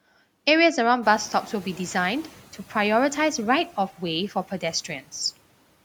areas around bus stops will be designated to prioritise right of way for pedestrians